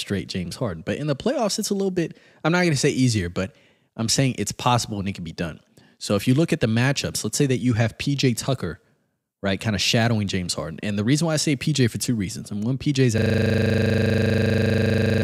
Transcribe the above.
James Harden, but in the playoffs, it's a little bit, I'm not going to say easier, but I'm saying it's possible and it can be done. So if you look at the matchups, let's say that you have PJ Tucker, right, kind of shadowing James Harden. And the reason why I say PJ for two reasons. And one, PJ is